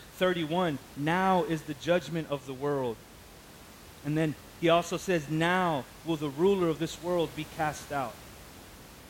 31, Now is the judgment of the world. And then he also says, Now will the ruler of this world be cast out.